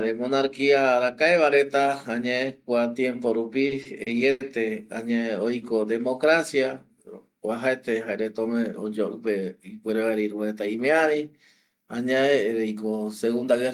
jare arakae mopeti dinastia añe kua tiempo rupi jaeño ete oiko democracia pe ipuere vaera iru reta imiari erei añae ko segunda guerra